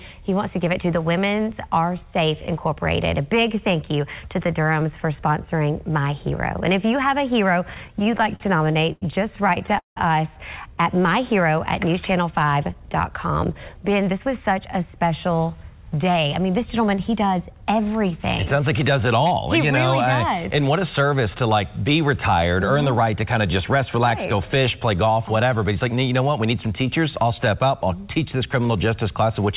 he wants to give it to the Women's Are Safe Incorporated. A big thank you to the Durhams for sponsoring My Hero. And if you have a hero you'd like to nominate, just write to us at myhero at newschannel5.com. Ben, this was such a special day. I mean, this gentleman, he does everything. It sounds like he does it all. He you know, really uh, does. I, and what a service to like be retired, mm -hmm. earn the mm-hmm. right to kind of just rest, relax, right. go fish, play golf, mm-hmm. whatever. But he's like, you know what? We need some teachers. I'll step up. I'll mm-hmm. teach this criminal justice class of which